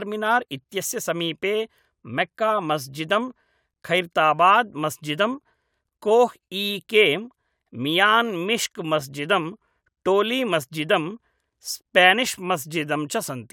चार्मिनार् इत्यस्य समीपे मक्कामस्जिदम्, खैर्ताबाद् मस्जिदम्, कोह् ई केम्, मियान् मिश्क् मस्जिदम्, टोली मस्जिदम्, स्पेनिश् मस्जिदम् च सन्ति।